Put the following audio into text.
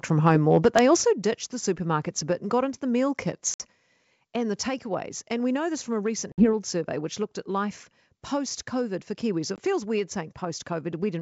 from home more, but they also ditched the supermarkets a bit and got into the meal kits and the takeaways. And we know this from a recent Herald survey, which looked at life post COVID for Kiwis? It feels weird saying post COVID. We didn't